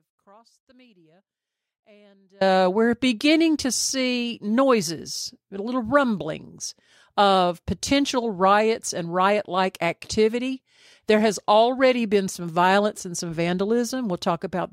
have uh, we're beginning to see noises, little rumblings of potential riots and riot like activity. There has already been some violence and some vandalism. We'll talk about